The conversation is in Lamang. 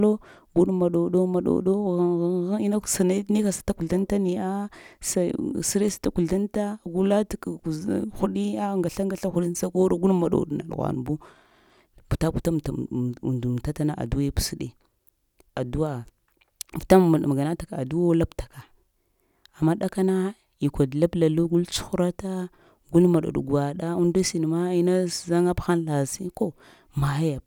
gul maɗoɗo-maɗoɗo aghŋ aghŋ inna kuəani neka sa to kuzləŋta ne? A'a sa-sere sa te kuzloŋta gu lata kə kuza huɗiya ŋgasla-ngasla huɗ səkworo gul maɗoɗna ɗughwanbu, puta-puta unda mətatana aduae pəsɗe, adua, vita maganataka aduavo labtaka, amma ɗakana ikwa lablalo, tsuhurata, gul maɗoɗ gwaɗa unnda siɗina inna sayab haŋ laz ko ma maiya